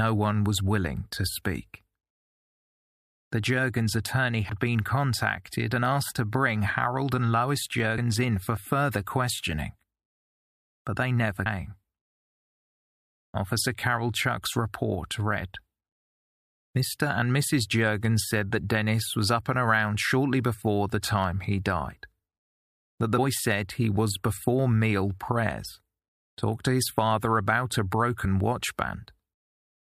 No one was willing to speak. The Jurgens attorney had been contacted and asked to bring Harold and Lois Jurgens in for further questioning, but they never came. Officer Carol Chuck's report read Mr. and Mrs. Jurgens said that Dennis was up and around shortly before the time he died, that the boy said he was before meal prayers, talked to his father about a broken watch band,